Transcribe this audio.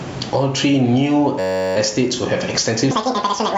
all three new estates will have extensive cycling and pedestrian networks